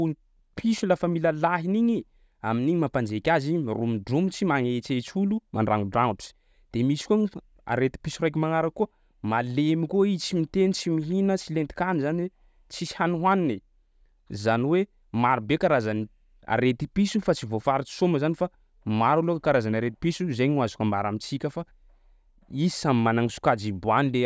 piso lafa mila lahiny igny i amin'igny mampanjeky azy, romodromotsy magnetsetsy olo mandrangojangotry de misy koa n- arety piso raiky magnaraky koa malemy koa i tsy miteny tsy mihina tsy lenti-kany zay tsisy hany hohaniny, zany hoe marobe karazany arety piso fa tsy voafaritry soa moa zany fa maro aloha karazana arety piso zay gny azoko ambara amintsika fa izy samby mana gny sokajy iboahany le